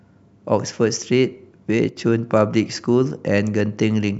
Oxford Street Pei Chun Public School and Genting Link